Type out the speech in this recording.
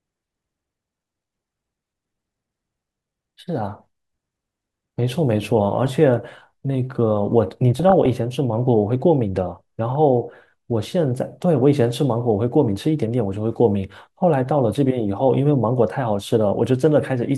是啊，没错没错，而且那个我，你知道我以前吃芒果我会过敏的，然后我现在，对，我以前吃芒果我会过敏，吃一点点我就会过敏。后来到了这边以后，因为芒果太好吃了，我就真的开始一